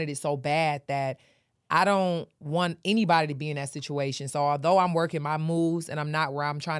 it so bad that I don't want anybody to be in that situation. So although I'm working my moves and I'm not where I'm trying